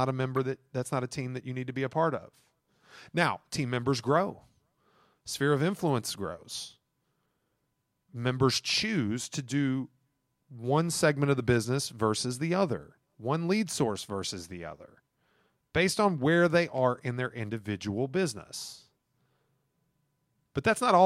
not a member that that's not a team that you need to be a part of. Now, team members grow Sphere of influence grows. Members choose to do one segment of the business versus the other, one lead source versus the other, based on where they are in their individual business. But that's not all